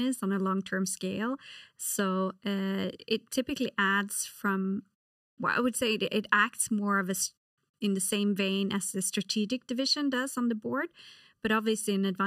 on a long term scale. So uh, it typically adds from well, I would say it, it acts more of a in the same vein as the strategic division does on the board, but obviously, an